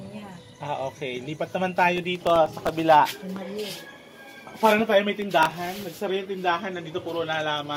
niya. Ah, okay. Lipat naman tayo dito ah, sa kabila. Mali. Parang na tayo may tindahan. Nagsarili tindahan. Nandito puro na halaman.